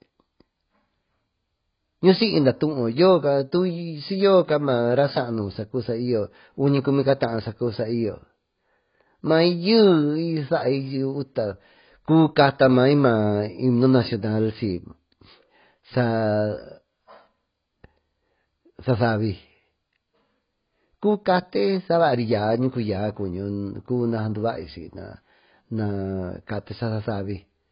nusiy datuuyo tuu siy yoca maara saanu saa cubi saayo bichi uñi cumi cataa saacubi saayyo mai yee i say utale cubi cata ma himno nacional sa savi cubi cati sabaari yaa cuñiyo cubi na saanduvai siy naa cate sa sasavi.